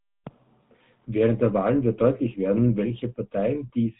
Während der Wahlen wird deutlich werden, welche Parteien dies